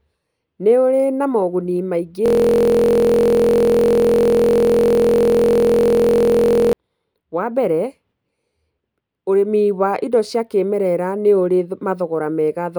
nĩ ũrĩ moguni maingĩ Wa mbere ũrĩmi wa indo cia kĩĩmerera nĩ ũrĩ mathogora mwega